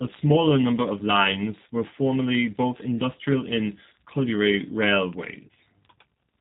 A smaller number of lines were formerly both industrial and colliery railways.